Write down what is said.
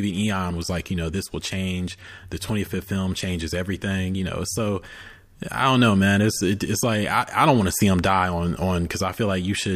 even Eon was like, you know, this will change. The 25th film changes everything, you know. So I don't know, man. It's it, it's like I, I don't want to see him die on on because I feel like you